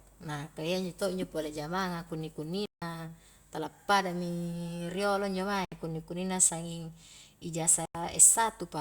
nampa iya to injo pole jamaang a kunni-kunnina tala padami riolo injo mae, kunni-kunnina sanging ijazah s satu pa,